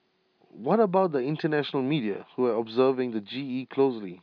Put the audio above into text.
what about the International media who are observing the G E closely